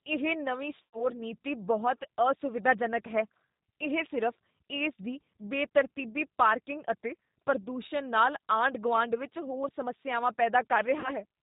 ਇਹ ਨਵੀਂ ਸਟੋਰ ਨੀਤੀ ਬਹੁਤ ਅਸੁਵਿਧਾਜਨਕ ਹੈ ਇਹ ਸਿਰਫ਼ ਇਸ ਦੀ ਬੇਤਰਤੀਬੀ ਪਾਰਕਿੰਗ ਅਤੇ ਪ੍ਰਦੂਸ਼ਣ ਨਾਲ ਆਂਢ ਗੁਆਂਢ ਵਿੱਚ ਹੋਰ ਸਮੱਸਿਆਵਾਂ ਪੈਦਾ ਕਰ ਰਿਹਾ ਹੈ